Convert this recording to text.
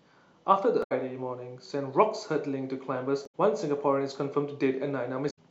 after the Friday morning sent rocks hurtling into climbers one Singaporean is confirmed dead and nine are